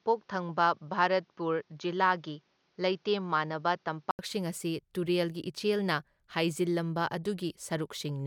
ꯅꯣꯡꯄꯣꯛ ꯊꯪꯕ ꯚꯥꯔꯠꯄꯨꯔ ꯖꯤꯂꯥꯒꯤ ꯂꯩꯇꯦꯝ ꯃꯥꯟꯅꯕ ꯇꯝꯄꯥꯛꯁꯤꯡ ꯑꯁꯤ ꯇꯨꯔꯦꯜꯒꯤ ꯏꯆꯦꯜꯅ ꯍꯥꯏꯖꯤꯜꯂꯝꯕ ꯑꯗꯨꯒꯤ ꯁꯔꯨꯛꯁꯤꯡꯅꯤ꯫